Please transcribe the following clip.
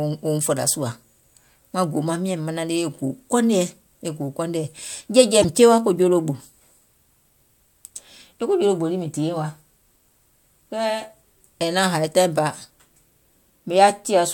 ouŋ fòlȧ sùȧ. Maŋ gòò maŋ miȧŋ manaŋ e gòò kɔnèɛ, e gòò kɔnèɛ, jiɛ̀jiɛ̀ mìŋ tie wa kòjologbò, e kòjologbò mìŋ tìyèiŋ wa, kɛɛ è naŋ hȧì taìŋ bȧ mìŋ yaȧ tìȧ